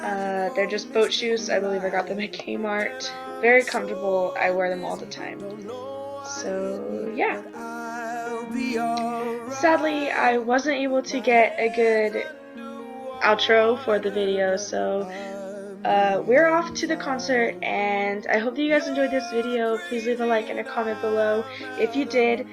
Uh, they're just boat shoes. I believe I got them at Kmart. Very comfortable. I wear them all the time. So, yeah. Sadly, I wasn't able to get a good outro for the video, so uh, we're off to the concert, and I hope that you guys enjoyed this video. Please leave a like and a comment below if you did.